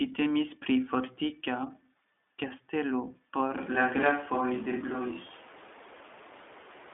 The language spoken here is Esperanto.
ĝi temis pri fortika kastelo por la grafoj de Blois.